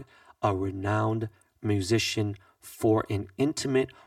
a renowned musician for an intimate,